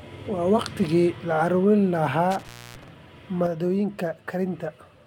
Waa waqtigii la ururin lahaa maaddooyinka karinta.